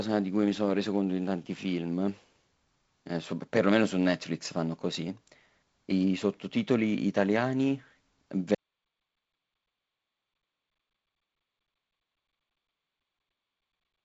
cosa di cui mi sono reso conto in tanti film, eh, su- perlomeno su Netflix fanno così, i sottotitoli italiani vengono